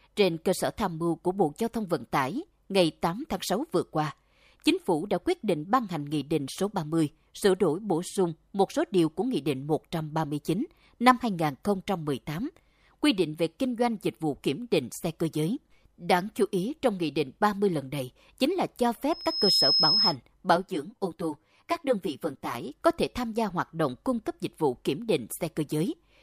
Trên cơ sở tham mưu của Bộ Giao thông Vận tải, ngày 8 tháng 6 vừa qua, Chính phủ đã quyết định ban hành Nghị định số 30 sửa đổi bổ sung một số điều của Nghị định 139 năm 2018 quy định về kinh doanh dịch vụ kiểm định xe cơ giới. Đáng chú ý trong nghị định 30 lần này chính là cho phép các cơ sở bảo hành, bảo dưỡng ô tô, các đơn vị vận tải có thể tham gia hoạt động cung cấp dịch vụ kiểm định xe cơ giới.